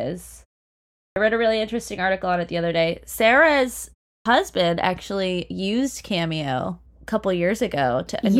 is, read a really interesting article on it the other day. Sarah's husband actually used Cameo couple years ago to invite